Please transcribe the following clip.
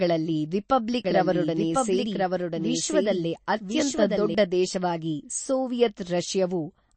ವರ್ಷಗಳಲ್ಲಿ ರಿಪಬ್ಲಿಕ್‌ ರವರೊಡನೆ ಸೇರಿ ವಿಶ್ವದಲ್ಲೇ ಅತ್ಯಂತ ದೊಡ್ಡ ದೇಶವಾಗಿ ಸೋವಿಯತ್‌ ರಷ್ಯವು